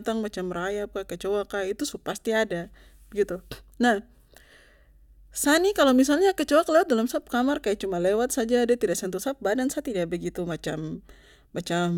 macam rayap kah kecoak kah itu su pasti ada begitu. nah sa ini kalo misalnya kecoak lewat dalam sa pu kamar kaya cuma lewat saja de tidak sentuh sap badan sa tidak begitu macam macam